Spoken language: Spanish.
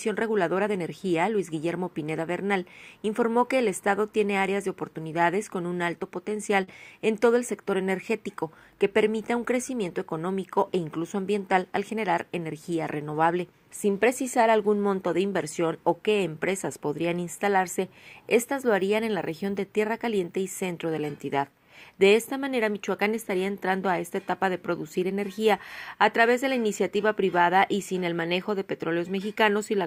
Reguladora de Energía, Luis Guillermo Pineda Bernal, informó que el Estado tiene áreas de oportunidades con un alto potencial en todo el sector energético que permita un crecimiento económico e incluso ambiental al generar energía renovable. Sin precisar algún monto de inversión o qué empresas podrían instalarse, estas lo harían en la región de Tierra Tierra Caliente y centro de la entidad. De esta manera, Michoacán estaría entrando a esta etapa de producir energía a través de la iniciativa privada y sin el manejo de petróleos mexicanos y la